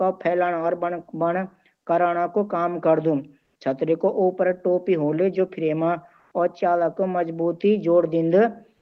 क फैलाण और बणद कराण मा काम करद। छतरी को ऊपर टोपी होलू, जौं फ्रेम और च्याल क मजबूत जोड़ दिन्द।